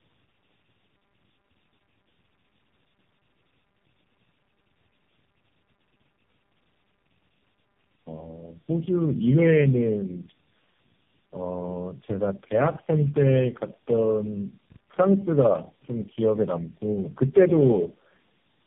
어, 호주 이외에는 어, 제가 대학생 때 갔던 프랑스가 좀 기억에 남고, 그때도,